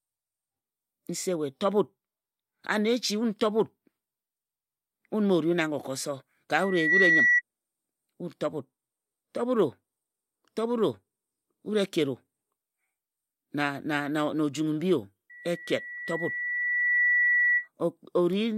nse we tob wut. ane echi wun tob wut. ane echi wun tob wut. wun mma o ri wun ago ka oso ka wut e nnyim to wut tob wut-o wut e ket-ona na ojunghi mbi-o. tob wut o wut e ket. o ri